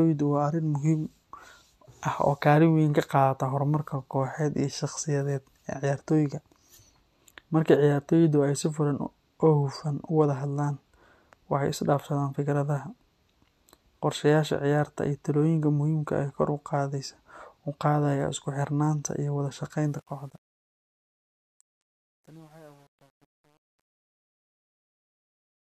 waa arrin muhiim ah oo kaalin weyn ka qaata horumarka kooxeed iyo shaqsiyadeed ee ciyaartoyga. Marka ciyaartoydu ay si furan oo hufan u wada hadlaan, waxay is dhaafsadaan fikradaha, qorshayaasha ciyaarta, iyo talooyinka muhiimka ah ee kor u qaadaya isku xirnaanta iyo wada shaqaynta kooxda. Tani waxay abuurtaa kalsooni iyo dareen wadajir ah, taas